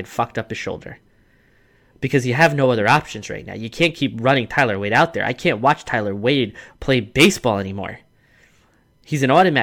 and fucked up his shoulder because you have no other options right now. You can't keep running Tyler Wade out there. I can't watch Tyler Wade play baseball anymore. He's an automatic